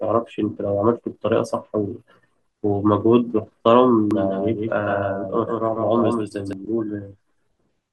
تعرفش أنت لو عملته بطريقة صح و... ومجهود محترم يبقى يبقى مشروع عمر زي ما بنقول